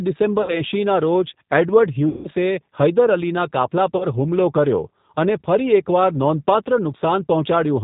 December એંશીના રોજ, Edward હ્યુજીસે હૈદર અલીના કાફલા પર હુમલો કર્યો અને ફરી એકવાર નોંધપાત્ર નુકસાન પહોંચાડ્યું